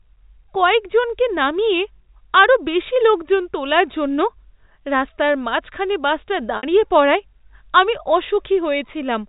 কয়েকজনকে নামিয়ে, আরও বেশি লোকজন তোলার জন্য রাস্তার মাঝখানে বাসটা দাঁড়িয়ে পড়ায় আমি অসুখী হয়েছিলাম।